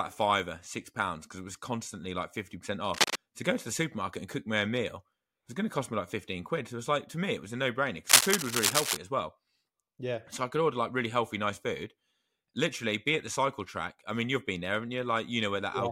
like five or six pounds because it was constantly like fifty percent off. To go to the supermarket and cook my own meal it was going to cost me like fifteen quid. So it was like to me, it was a no brainer because the food was really healthy as well. Yeah. So I could order like really healthy, nice food. Literally, be at the cycle track. I mean, you've been there, haven't you? Like, you know where that yeah. Al